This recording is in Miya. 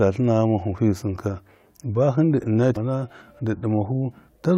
tlatlɨna ghamufu fi sɨnka bahɨndɨ ɨna dɨma dɨ dɨmafu, tanu